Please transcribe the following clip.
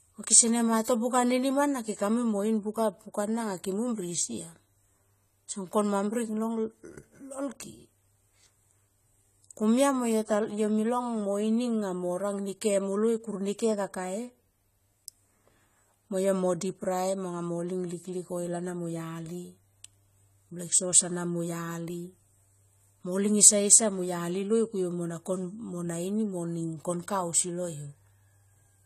ko kese ma to buka nenim ana keka mui no in buka pukana anga ke mom ne siam son kon mam ring lol ke. Komia mo yo ta yo me long mo ini nga mo rang ne ke moloi kur neke nga kaka e mo yo mo dip prim mo ling liklik oil ana mo yali blek sos ana mo yali mo ling esa esa mo yali loi ku yo mo na ini mo ne kon ta au si lo yo